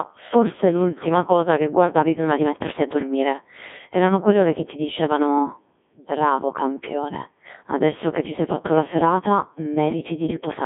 forse l'ultima cosa che guardavi prima di metterti a dormire. Erano quelle ore che ti dicevano bravo campione, adesso che ti sei fatto la serata meriti di riposare.